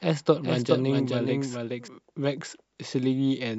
S Rajaratnam Rex Rex Shelley and